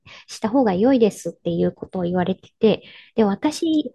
した方が良いですっていうことを言われてて、で、私、